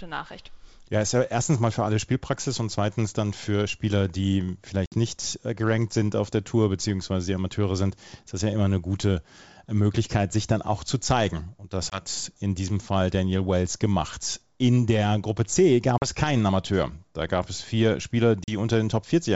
Nachricht. Ja, ist ja erstens mal für alle Spielpraxis und zweitens dann für Spieler, die vielleicht nicht äh, gerankt sind auf der Tour, beziehungsweise die Amateure sind, ist das ja immer eine gute äh, Möglichkeit, sich dann auch zu zeigen. Und das hat in diesem Fall Daniel Wells gemacht. In der Gruppe C gab es keinen Amateur. Da gab es vier Spieler, die unter den Top 40